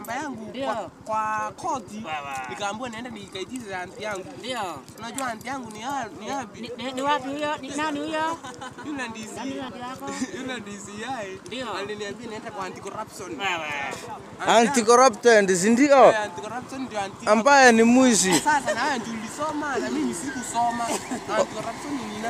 yangu kwa, kwa koti, nikaambiwa niende nikaitize anti yangu. Unajua anti yangu ni ni yapi? Ni, wapi huyo? Ni nani huyo? Yule DC. Nani anti yako? Yule DC yai. Ndio. Aliniambia niende kwa anti corruption. Anti corruption ndio. Anti corruption ndio anti. Ambaye ni mwizi. Sasa na wewe ndio ulisoma na mimi sikusoma. Anti corruption ni